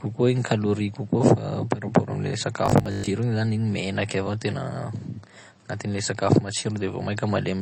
kokoa igny, calorie kokoa fa par rapport am'le sakafo matsiro igny zany igny menaky avao tena gnatin'le sakafo matsiro de vao maika malemilemy